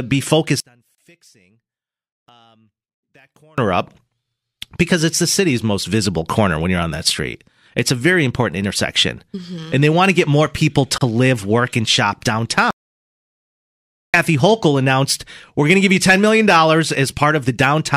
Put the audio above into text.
be focused on fixing um, that corner up because it's the city's most visible corner when you're on that street. It's a very important intersection. Mm-hmm. And they want to get more people to live, work, and shop downtown. Kathy Hochul announced we're going to give you $10 million as part of the downtown